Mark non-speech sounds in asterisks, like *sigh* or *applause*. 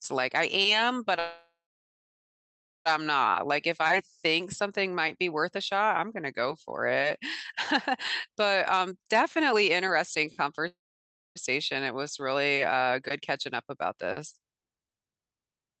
Like I am, but I'm not. Like if I think something might be worth a shot, I'm gonna go for it. *laughs* But um definitely interesting conversation. It was really uh good catching up about this.